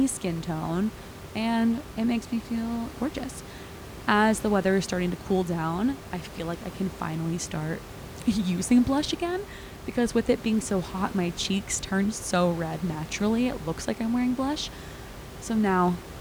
skin tone and it makes me feel gorgeous. As the weather is starting to cool down, I feel like I can finally start using blush again because with it being so hot, my cheeks turn so red naturally. It looks like I'm wearing blush. So now,